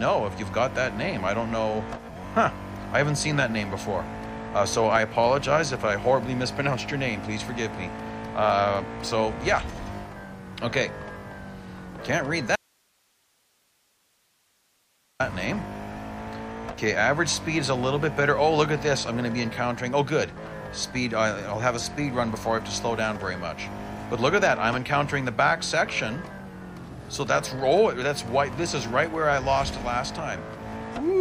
know if you've got that name. I don't know. Huh. I haven't seen that name before. Uh, so I apologize if I horribly mispronounced your name. Please forgive me. Uh, so, yeah. Okay. Can't read that. that name. Okay, average speed is a little bit better. Oh, look at this. I'm going to be encountering... Oh, good. Speed. I'll have a speed run before I have to slow down very much. But look at that. I'm encountering the back section. So that's... Oh, that's white. This is right where I lost it last time.